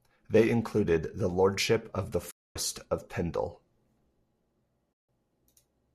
They included the Lordship of the Forest of Pendle.